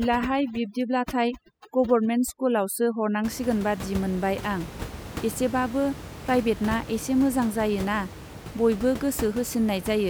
गैलाहाय बिदिब्लाथाय गबरमेन्ट स्कुलआवसो हरनांसिगोन बादि मोनबाय आं। इसेबाबो प्राइभेटना इसे मोजां जायोना बयबो गोसो होसिन्नाय जायो।